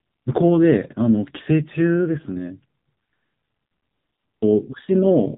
向こうで、あの、寄生虫ですね。こう牛の、